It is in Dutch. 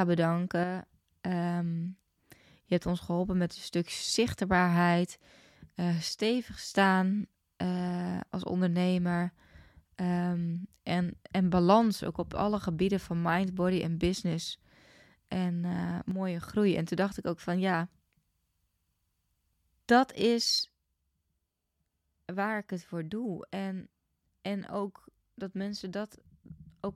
bedanken. Ehm, je hebt ons geholpen met een stuk zichtbaarheid, eh, stevig staan als ondernemer. Ehm, en, en balans ook op alle gebieden van mind, body en business en eh, mooie groei. En toen dacht ik ook van ja, dat is waar ik het voor doe. En, en ook dat mensen dat ook